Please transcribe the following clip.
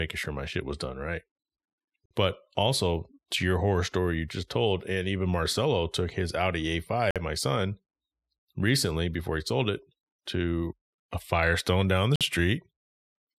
making sure my shit was done right. But also, to your horror story you just told, and even Marcelo took his Audi A5, my son, recently before he sold it to a Firestone down the street.